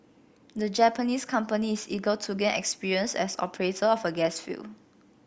the Japanese company is eager to gain experience as operator of a gas field